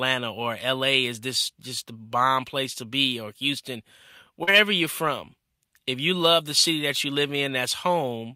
Atlanta or LA is this just the bomb place to be or Houston wherever you're from, if you love the city that you live in, that's home,